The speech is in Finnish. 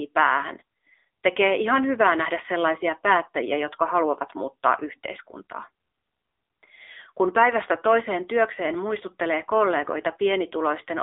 päähän, tekee ihan hyvää nähdä sellaisia päättäjiä, jotka haluavat muuttaa yhteiskuntaa kun päivästä toiseen työkseen muistuttelee kollegoita pienituloisten